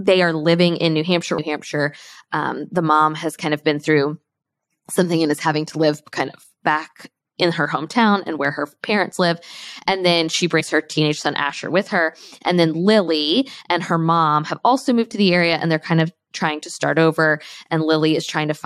they are living in New Hampshire New Hampshire. Um, the mom has kind of been through something and is having to live kind of back in her hometown and where her parents live. And then she brings her teenage son Asher with her. And then Lily and her mom have also moved to the area and they're kind of trying to start over. And Lily is trying to